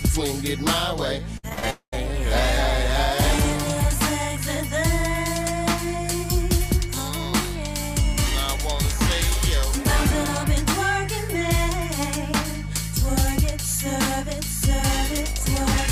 swing get my way. Hey, hey, hey, hey.